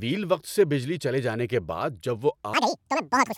طویل وقت سے بجلی چلی جانے کے بعد جب وہ آ گئی تو میں بہت خوش